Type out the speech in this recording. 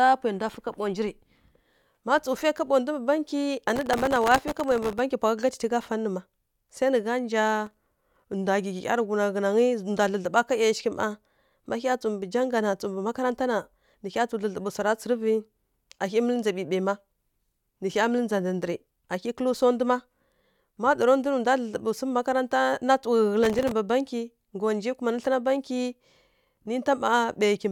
pwai ndwa fǝ kaɓo zirǝ, má tsǝw fai kaɓo nji mbǝ bankyi ani ɗa mana wa ya fai kaɓo mbǝ bankyi pwa gha gǝdlyatiti gha fan nǝ má. Sai nǝ gha nja ndwa gǝggyi ˈyarǝghum rǝ ghǝnangǝ, ndwa dlǝdlǝɓa ka ˈyashighǝ mma, má hya tsǝw mbǝ janga na, tsǝw mbǝ makaranta na, nǝ hya tsǝw dlǝdlǝɓǝ swara tsǝrǝvǝ. A hyi mǝlǝ ndza ɓǝɓai má, nǝ hya mǝlǝ ndza ndǝ ndǝrǝ, a hyi kǝlǝ swo ndu ma, ma ɗara ndwi nǝ nja tsǝw dlǝdlǝɓǝ swu mbǝ makaranta, nǝ nja tsǝw ghǝghǝlǝ swunǝ mbǝ bankyi, ngam wa nja kumanǝ thlǝna bankyi nint mma ɓai kimbǝ